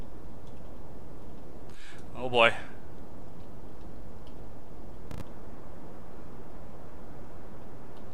Oh boy.